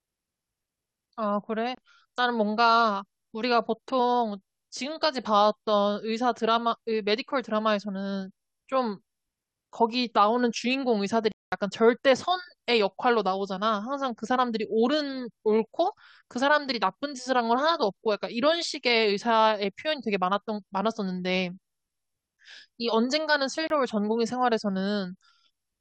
아, 그래? 나는 뭔가 우리가 보통 지금까지 봐왔던 의사 드라마, 의- 메디컬 드라마에서는 좀 거기 나오는 주인공 의사들이 약간 절대선의 역할로 나오잖아. 항상 그 사람들이 옳은, 옳고, 그 사람들이 나쁜 짓을 한 건 하나도 없고, 약간 이런 식의 의사의 표현이 되게 많았던, 많았었는데, 이 언젠가는 슬기로울 전공의 생활에서는